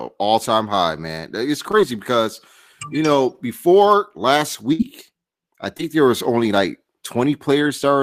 at all time high, man. It's crazy because, you know, before last week, I think there was only like 20 players that are